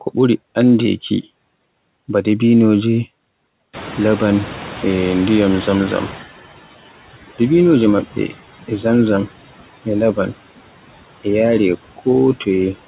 ko ɓuri anndeki ba dibinoje, laban e ndiyam zamzam. Dibinoje maɓɓe e zamzam e laban maɓɓe e yare to toye